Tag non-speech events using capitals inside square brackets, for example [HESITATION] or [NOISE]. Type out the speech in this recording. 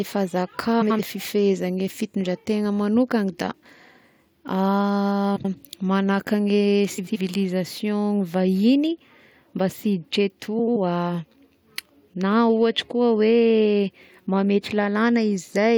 fanzaka amin'ny fifeheza ny fitondrategna manokana da [HESITATION] manaka gne civilisation ny vahigny mba sy hiditra eto ah, [NOISE] na ohatry koa hoe mametry lalàgna izy zay,